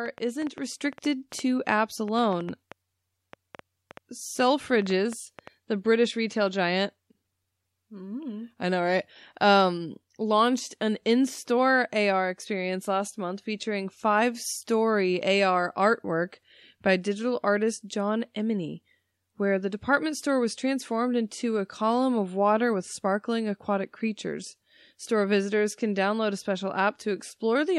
isn't restricted to apps alone. Selfridges, the British retail giant, Mm. I know, right? Um, launched an in-store AR experience last month featuring five-story AR artwork by digital artist John Emini, where the department store was transformed into a column of water with sparkling aquatic creatures. Store visitors can download a special app to explore the